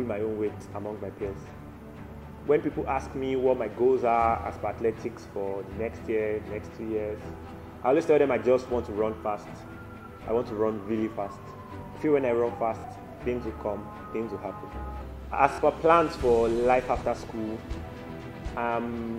my own weight among my peers. When people ask me what my goals are as per athletics for the next year, next two years, I always tell them I just want to run fast. I want to run really fast. I feel when I run fast, things will come, things will happen. As for plans for life after school, I'm